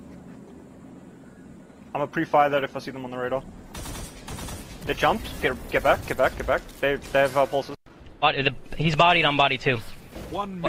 I'm gonna pre-fire that if I see them on the radar. They jumped. Get get back. Get back. Get back. They they have uh, pulses. Body, the, he's bodied on body too. One